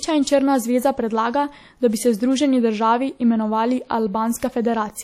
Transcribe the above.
in črna zveza predlaga, da bi se združeni državi imenovali Albanska federacija.